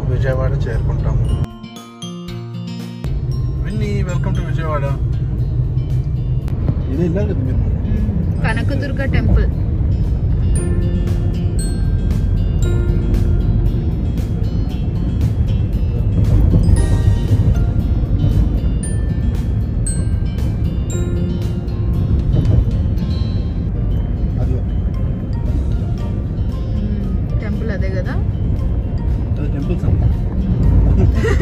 విజయవాడ చేరుకుంటాం విన్ని welcome to Vijayawada ఇది Kanakadurga temple